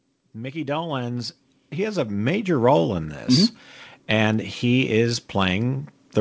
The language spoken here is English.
Mickey Dolenz, he has a major role in this, mm-hmm. and he is playing the